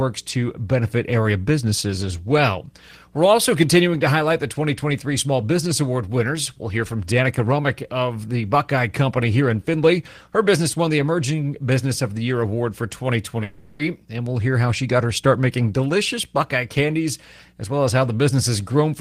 works to benefit area businesses as well. We're also continuing to highlight the 2023 Small Business Award winners. We'll hear from Danika Romick of the Buckeye Company here in Findlay. Her business won the Emerging Business of the Year award for 2023, and we'll hear how she got her start making delicious Buckeye candies, as well as how the business has grown